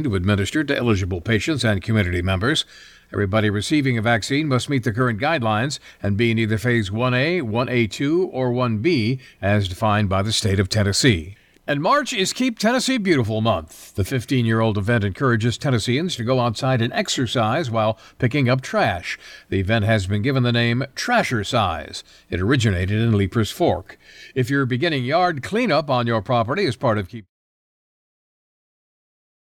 to administer to eligible patients and community members. Everybody receiving a vaccine must meet the current guidelines and be in either phase 1A, 1A2, or 1B as defined by the state of Tennessee. And March is Keep Tennessee Beautiful Month. The 15 year old event encourages Tennesseans to go outside and exercise while picking up trash. The event has been given the name Trashercise. It originated in Leiper's Fork. If you're beginning yard cleanup on your property as part of Keep Tennessee Beautiful Month, the Tennessee Department of